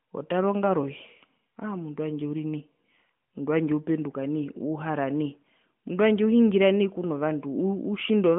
otara ongaroye aa omundu wandje uri nai omundu wandje upenduka nai uuhara nai omundu wandje uhingira nai kuno vandu utjinda